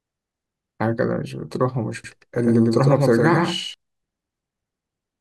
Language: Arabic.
حاجة كده مش بتروح ومش ب- اللي بتروح ما بترجعش